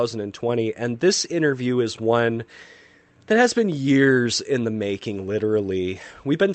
2020, and this interview is one that has been years in the making, literally. We've been